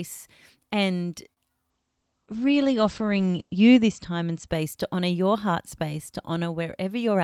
and really offering you this time and space to honor your heart space, to honor wherever you're